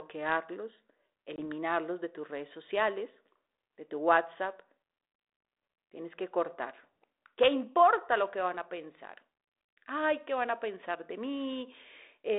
bloquearlos, eliminarlos de tus redes sociales, de tu WhatsApp. Tienes que cortar. ¿Qué importa lo que van a pensar? Ay, ¿qué van a pensar de mí?